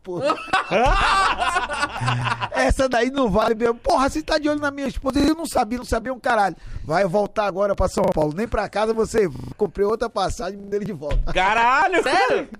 esposa. essa daí não vale mesmo. Porra, se tá de olho na minha esposa, ele não sabia, não sabia um caralho. Vai voltar agora pra São Paulo. Nem pra casa você vai. Comprei outra passagem e mandei ele de volta. Caralho! Sério?